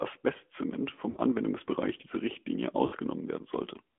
Asbestzement vom Anwendungsbereich dieser Richtlinie ausgenommen werden sollte.